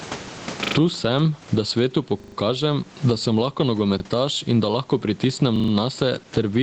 Tu sem, da svetu pokažem, da sem lahko nogometaš in da lahko pritisnem nase ter